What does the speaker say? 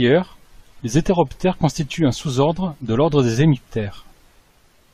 ailleurs, les Hétéroptères constituent un sous-ordre de l'ordre des hémiptères.